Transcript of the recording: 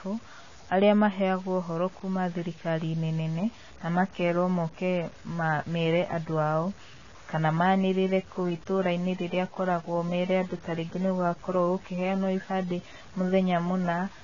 arĩa maheagwo ũhoro kuma thirikarinĩ nene, namakerwo moke mere andũ ao, kana manĩrĩre kũu itũrainĩ rĩrĩa akoragwo mere andũ tarĩngĩ nĩgũgakorwo ibandĩ mũthenya mũna,